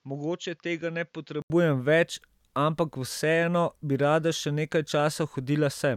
Mogoče tega ne potrebujem več, ampak vseeno bi rada še nekaj časa hodila sem.